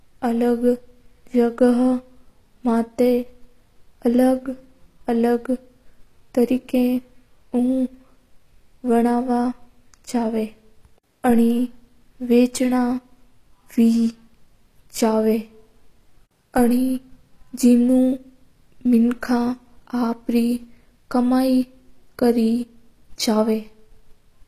जगा माता अलग तारीक उ खें बनावण ना जाण और बचण जाण है।